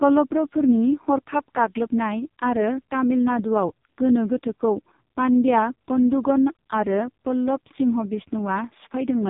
कलब्र'फोरनि हरखाब गाग्लोबनाय आरो तामिलनाडुआव गोनो गोथोखौ पानड्या कन्दुगन आरो पल्लब सिंहबिष्णुआ सिफायदोंमोन।